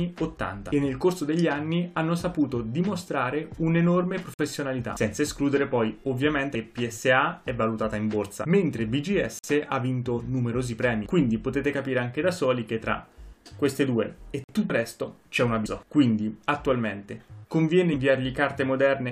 80 e nel corso degli anni hanno saputo dimostrare un'enorme professionalità, senza escludere poi ovviamente che PSA è valutata in borsa, mentre BGS ha vinto numerosi premi. Quindi potete capire anche da soli che tra queste due e tutto resto c'è un abisso. Quindi, attualmente, conviene inviargli carte moderne